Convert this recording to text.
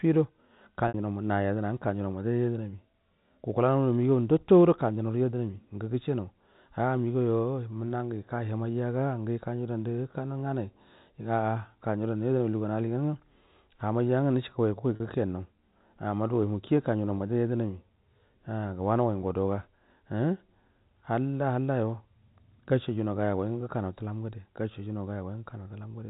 afido kanju nau munna na yedna nga kanju nau madni ru yedna mi ga kala gandu mi gau ndasho do kan ja nau ru yedna mi ngu gush inau ha migauye munna ngu ika yoha mai jaga ngu yu kan ja dan du kano uga nai ga kanja naura yednami ru lugu an alli gang u ahamai jan gu nisiga gai rug u koi gu ken nau amma da gei mu kie a ka nja nau madairu yedna mi umh wana goi ng awa do ga umm halla halla yo gasha ju nnau ga ya goi ngu gu ka nau tulana ngude gasha j unau ga ya goi ngu guka nau tulaka ngude